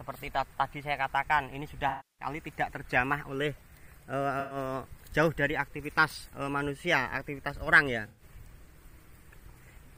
seperti tadi saya katakan ini sudah sekali tidak terjamah oleh e, jauh dari aktivitas e, manusia aktivitas orang ya